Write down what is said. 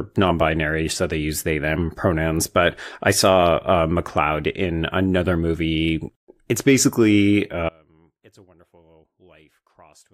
non binary, so they use they them pronouns, but I saw uh, McLeod in another movie it's basically um,